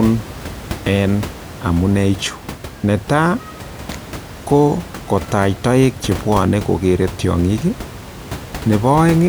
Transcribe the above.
en amuneichu. Netai ko asikotach toek chepwonei kokerei tiong'ik. Nebo oeng